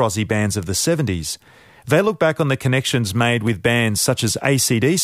Aussie bands of the 70s. They look back on the connections made with bands such as ACDC